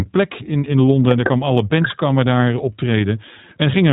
plek in, in Londen. En daar kwam alle bands kwamen daar optreden. En gingen een